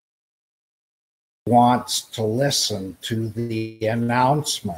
wants to listen to the announcement.